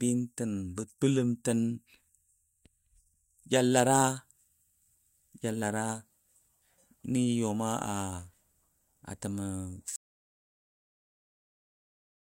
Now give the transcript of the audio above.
bə bɨɨn tən ja lara, ja lara ni ja youm atəmɔ